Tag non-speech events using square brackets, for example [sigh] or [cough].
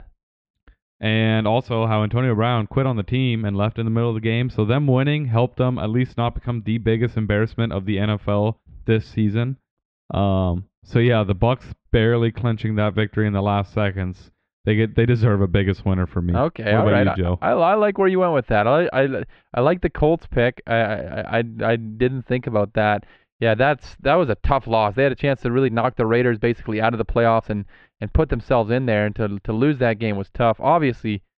[sighs] and also how Antonio Brown quit on the team and left in the middle of the game. So, them winning helped them at least not become the biggest embarrassment of the NFL this season. Um, so, yeah, the Bucks barely clinching that victory in the last seconds they get they deserve a biggest winner for me. Okay, what all right. You, Joe? I, I, I, like where you went with that. I I, I like the Colts pick. I, I I didn't think about that. Yeah, that's that was a tough loss. They had a chance to really knock the Raiders basically out of the playoffs and and put themselves in there. And to to lose that game was tough. Obviously,